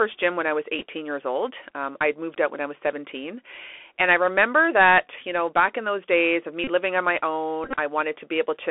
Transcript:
first gym when I was 18 years old. Um, I had moved out when I was 17, and I remember that you know back in those days of me living on my own, I wanted to be able